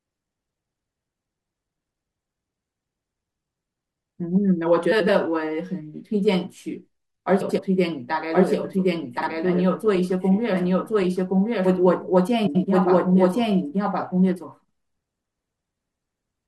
嗯，我觉得我很推荐你去，而且我推荐你大概六月份左右去。那你有做一些攻略什么的吗？我我我建议你一定要把攻略做好。